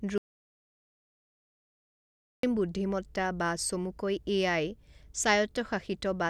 বুদ্ধিমত্তা বা চমুকৈ এ আই, স্বায়ত্বশাসিত বা